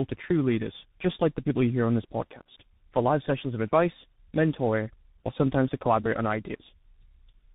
to true leaders, just like the people you hear on this podcast, for live sessions of advice, mentoring, or sometimes to collaborate on ideas.